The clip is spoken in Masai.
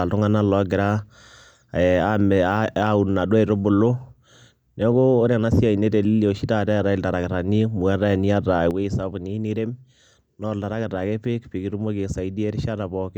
iltung'anak loogira aami aun aun naduo aitubulu. Neeku ore ena siai netelelia oshi taata eeta iltarakitani amu etaa eniata ewuei sapuk niyeu nirem naa oltarakita ake ipik pee kitumoki aisaidia erishata pookin